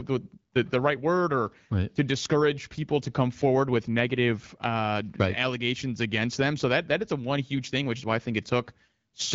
the, the, the right word, or right. to discourage people to come forward with negative uh, right. allegations against them? So that that is a one huge thing, which is why I think it took so